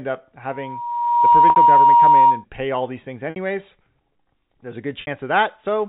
up having the provincial government come in and pay all these things anyways there's a good chance of that. So,